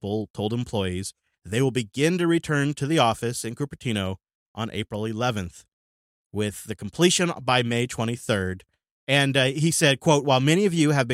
Apple told employees they will begin to return to the office in Cupertino on April 11th, with the completion by May 23rd and uh, he said, quote, while many of you have